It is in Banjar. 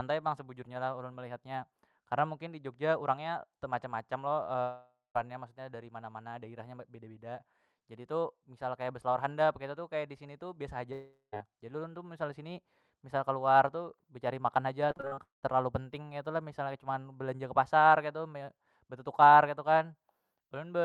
santai pang sebujurnya lah ulun melihat nya karna mungkin urang nya temacam- macam lo campurannya maksudnya dari mana- mana dairah nya beda- beda jadi tu misal kaya beselawar handap ketu tu disini tu biasa haja nah, jadi ulun tu misal disini misal keluar tu becari makan haja atau nang kada terlalu penting ketu lo misalnya cuman belanja kepasar ketu betetukar ketu kan ulun